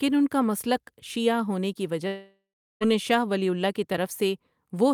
ان کا مسلک شیعہ ہونے کی وجہ انھیں شاہ ولی اللہ کی طرف سے وہ